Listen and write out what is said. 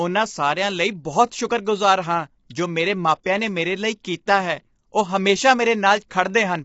ਉਨ੍ਹਾਂ ਸਾਰਿਆਂ ਲਈ ਬਹੁਤ ਸ਼ੁਕਰਗੁਜ਼ਾਰ ਹਾਂ ਜੋ ਮੇਰੇ ਮਾਪਿਆਂ ਨੇ ਮੇਰੇ ਲਈ ਕੀਤਾ ਹੈ। ਉਹ ਹਮੇਸ਼ਾ ਮੇਰੇ ਨਾਲ ਖੜ੍ਹਦੇ ਹਨ